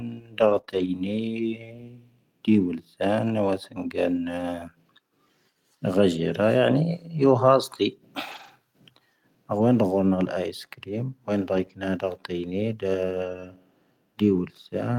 ⵡⵉⵍⵣⴰⵏ ⵡⴰ ⵙⵉⵏⴳⴰⵏ ⴳⴰⵊⴻⵔⴰ. ⵢoⵀⴰⵙⵜⵉ. ⴰⵡⴻⵏ ⵔoⵏ ⴰⵍ ⵉcⴻ cⵔⴻⴰⵎ. ⵡⴻⵏⴷⵔⴻⵉⴽ ⵏⴰⵏ ⴷⴰⵔ ⵜⴰⵉⵏⵉ. ⴷⴰ ⴷⵉⵓⵍ ⵙⴰⵏ.